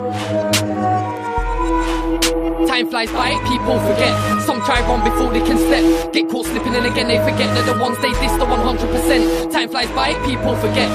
penalized by it, people forget. Some try run before they can step. Get caught slipping and again they forget that the ones they diss the 100%. Time flies by it, people forget.